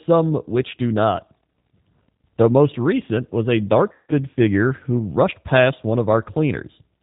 some which do not. The most recent was a dark hooded figure who rushed past one of our cleaners.